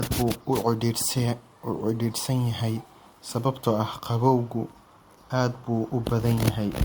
buu u cidhiidhsan yahay sababtoo ah qabowgu aad buu u badan yahay.